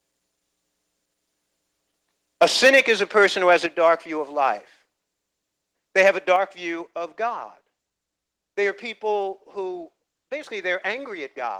A cynic is a person who has a dark view of life, they have a dark view of God. They are people who basically they're angry at God.